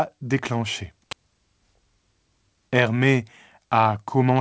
déclenché. Hermé a commencé